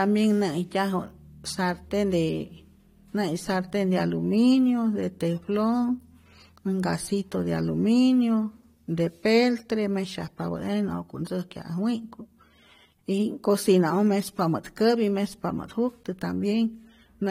tambien nä'ijtyaju't sarten, de nä'ijt sarten de aluminio, de teflon, äj nkasito de aluminio, de peltre. mesyajpapä't jenä wa'ku't ntzäjkyaj äj wi'k'ku', y cocina'oj mespamät käpi mespamä't juktä tambienh